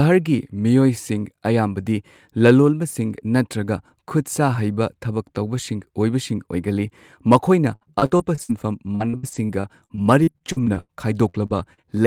ꯁꯍꯔꯒꯤ ꯃꯤꯑꯣꯏꯁꯤꯡ ꯑꯌꯥꯝꯕꯗꯤ ꯂꯂꯣꯟꯕꯁꯤꯡ ꯅꯠꯇ꯭ꯔꯒ ꯈꯨꯠꯁꯥ ꯍꯩꯕ ꯊꯕꯛ ꯇꯧꯕꯁꯤꯡ ꯑꯣꯏꯕꯁꯤꯡ ꯑꯣꯏꯒꯜꯂꯤ꯫ ꯃꯈꯣꯏꯅ ꯑꯇꯣꯞꯄ ꯁꯤꯟꯐꯝ ꯃꯥꯟꯅꯕꯁꯤꯡꯒ ꯃꯔꯤꯛ ꯆꯨꯝꯅ ꯈꯥꯢꯗꯣꯛꯂꯕ